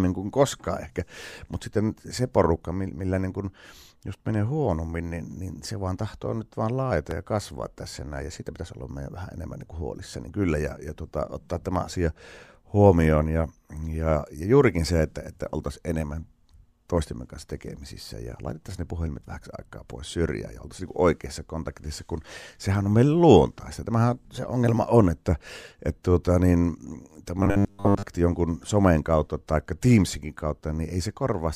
kuin koskaan ehkä, mutta sitten se porukka, millä niin kuin, jos menee huonommin, niin, niin, se vaan tahtoo nyt vaan laajata ja kasvaa tässä näin ja siitä pitäisi olla meidän vähän enemmän niin kuin huolissa, niin kyllä ja, ja tota, ottaa tämä asia huomioon ja, ja, ja juurikin se, että, että oltaisiin enemmän toistemme kanssa tekemisissä ja laitettaisiin ne puhelimet vähän aikaa pois syrjään ja oltaisiin niin oikeassa kontaktissa, kun sehän on meille luontaista. Tämähän se ongelma on, että, että tuota, niin, tämmöinen kontakti jonkun somen kautta tai Teamsinkin kautta, niin ei se korvaa